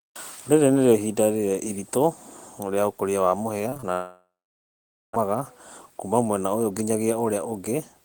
rĩrĩ nĩrĩo ĩhĩnda rĩrĩa ĩrĩtũ rĩa ũkũrĩa wa mũhĩa na aũmaga kũũma mwena ũyũ ngĩnyagĩa ũũrĩa ũngĩ